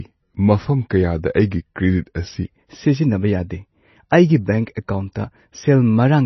ꯃꯐꯝ ꯀꯌꯥꯗ ꯑꯩꯒꯤ ꯀ꯭ꯔꯦꯗꯤꯠ ꯑꯁꯤ ꯁꯤꯖꯤꯟꯅꯕ ꯌꯥꯗꯦ꯫ ꯑꯩꯒꯤ ꯕꯦꯡꯛ ꯑꯦꯀꯥꯎꯟꯠꯇ ꯁꯦꯜ ꯃꯔꯥꯡ